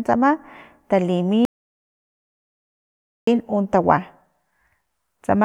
nuntsama talimin untawa